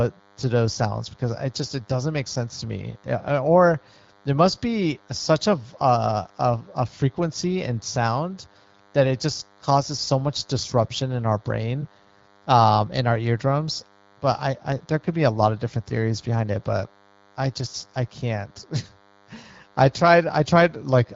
a, to those sounds because it just it doesn't make sense to me uh, or there must be such a a, a frequency and sound that it just causes so much disruption in our brain um in our eardrums but I, I there could be a lot of different theories behind it but i just i can't i tried i tried like